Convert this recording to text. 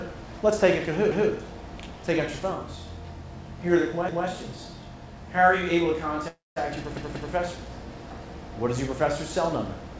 Let's take a Kahoot. Take out your phones. Here are the questions. How are you able to contact your professor? What is your professor's cell number?